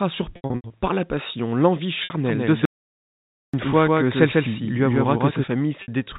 surprendre par la passion, l'envie charnelle de cette une fois que celle-ci lui avouera que sa famille s'est